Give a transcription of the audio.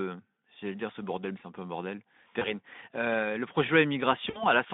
j'allais dire ce bordel, mais c'est un peu un bordel, euh, le projet de loi immigration, à l'Assemblée,